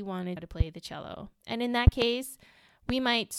wanted to play the cello. And in that case, we might